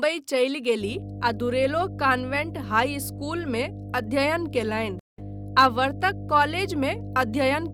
मुम्बई चलि गेलीह आ दुरेलो कान्वेंट हाई स्कूलमे अध्ययन कयलनि आ वर्तक कॉलेजमे अध्ययन